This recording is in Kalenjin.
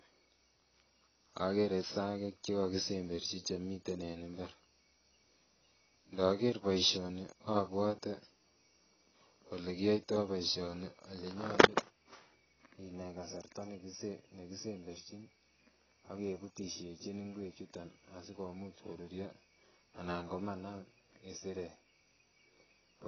okere isagek chekokisemberchi chemiten en mbar, inoker boisioni obwote olekiyoitoo boisioni elenyolu inai kasarta nekisemberchin ak kebutisyechin ngwek chuton asikomuch koruryo anan komanam isirek.